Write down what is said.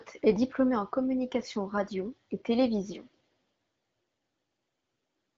est diplômé en communication radio et télévision.